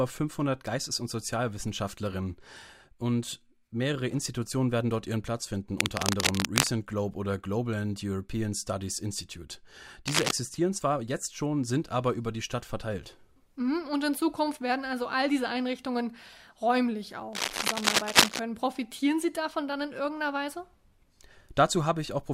500 Geistes- und Sozialwissenschaftlerinnen. Und Mehrere Institutionen werden dort ihren Platz finden, unter anderem Recent Globe oder Global and European Studies Institute. Diese existieren zwar jetzt schon, sind aber über die Stadt verteilt. Mhm, und in Zukunft werden also all diese Einrichtungen räumlich auch zusammenarbeiten können. Profitieren sie davon dann in irgendeiner Weise? Dazu habe ich auch